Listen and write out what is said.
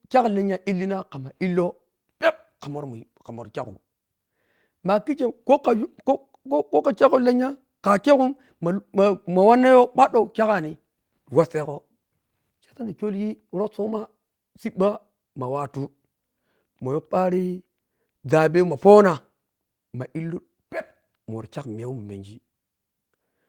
kyag lennya illina khamma illoh peep khamma muyi khamma kyagu ma’a khikhenk khokha kyag lennya kha-kyagum ma wanna kwandhou kyaghani wasagho siyasa ni kyolgi rhosoma sibba ma watu mayho pari ʒabe ma tona ma illlu peep ma woro kyag miya miya